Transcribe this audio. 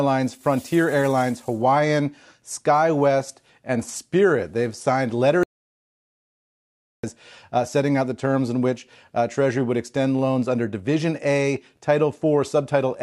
Airlines, Frontier Airlines, Hawaiian, SkyWest, and Spirit. They've signed letters says, uh, setting out the terms in which uh, Treasury would extend loans under Division A, Title IV, Subtitle